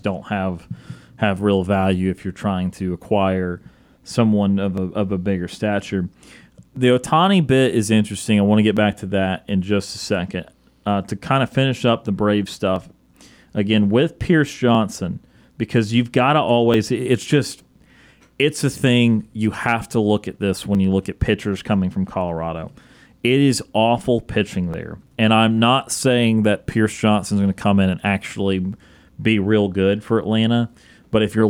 don't have have real value if you're trying to acquire someone of a, of a bigger stature. The Ohtani bit is interesting. I want to get back to that in just a second. Uh, to kind of finish up the Brave stuff, again with Pierce Johnson because you've got to always. It's just it's a thing you have to look at this when you look at pitchers coming from Colorado. It is awful pitching there, and I'm not saying that Pierce Johnson is going to come in and actually be real good for Atlanta. But if you're